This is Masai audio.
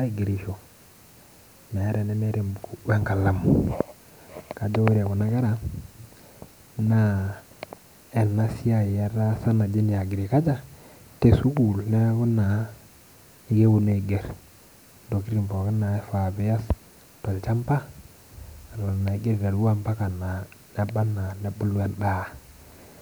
aigerisho meeta enemeeta embuku wenkalamu ,kake ore Kuna kera naa esiai etaasa naji ene agriculture tesukul ,neeku naa keponu aiger ntokiting pookin naifaa nias tolchampa eton naa ingira aiteru ometaba enaa nebulu endaa